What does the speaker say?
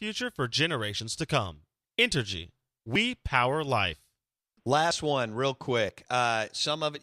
future for generations to come. Entergy, we power life. Last one, real quick. Uh, some of it